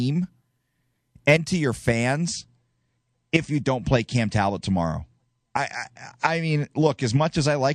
team and to your fans if you don't play Cam Talbot tomorrow. I, I, I mean, look, as much as I like